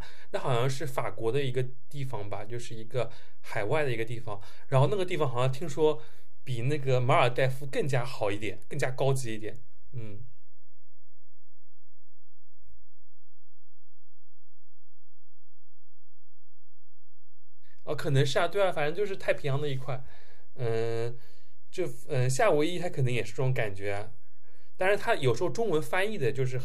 那好像是法国的一个地方吧，就是一个海外的一个地方。然后那个地方好像听说比那个马尔代夫更加好一点，更加高级一点。嗯，哦，可能是啊，对啊，反正就是太平洋那一块。嗯，就嗯，夏威夷它可能也是这种感觉啊但是它有时候中文翻译的就是